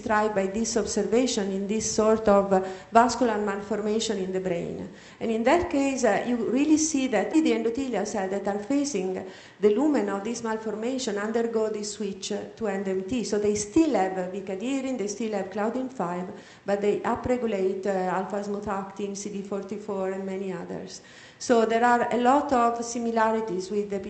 struck by this observation in this sort of uh, vascular malformation in the brain. And in that case, uh, you really see that the endothelial cells that are facing the lumen of this malformation undergo this switch uh, to NMT. So they still have uh, VE-cadherin, they still have claudin 5, but they upregulate alpha-smooth actin, CD44, and many others. So there are a lot of similarities with the